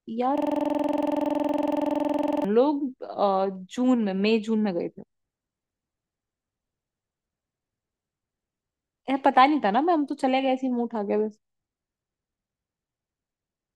यार हम लोग अ, जून में मई जून में गए थे यार पता नहीं था ना मैं हम तो चले गए ऐसे ही मुंह उठा के बस